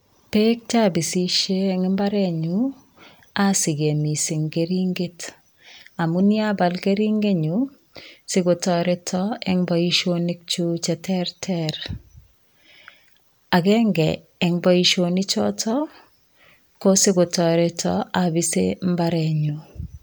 Peek che apisishe eng' mbarenyu asike missing' keringet. Amun yache apal keringenyun i, si kotareta eng' poishonik chuk che terter. Agenge eng' poishonichotok ko si kotareta apise mbarenyun.